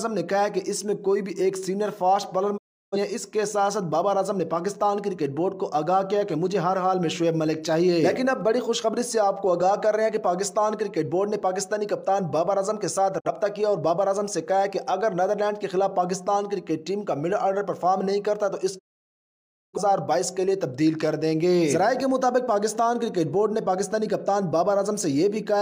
आजम ने कहा है कि इसमें कोई भी एक सीनियर फास्ट बॉलर है इसके साथ साथ बाबर आजम ने पाकिस्तान क्रिकेट बोर्ड को आगाह किया कि मुझे हर हाल में शुएब मलिक चाहिए लेकिन अब बड़ी खुशखबरी से आपको आगाह कर रहे हैं कि पाकिस्तान क्रिकेट बोर्ड ने पाकिस्तानी कप्तान बाबर आजम के साथ रबता किया और बाबर आजम से कहा कि अगर नदरलैंड के खिलाफ पाकिस्तान क्रिकेट टीम का मिड ऑर्डर में परफॉर्म नहीं करता तो इसको 2022 के लिए तब्दील कर देंगे राय के मुताबिक पाकिस्तान क्रिकेट बोर्ड ने पाकिस्तानी कप्तान बाबर आजम से यह भी कहा